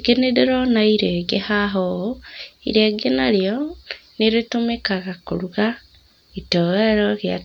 Ningĩ nĩ ndĩrona irenge haha ũũ. Irenge narĩo nĩ rĩtũmĩkaga kũruga gĩtoero gĩa